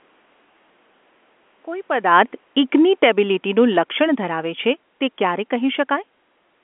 કોઈ પદાર્થ ઇગ્નિટેબીલિટીનું લક્ષણ ધરાવે છે તે ક્યારે કહી શકાય?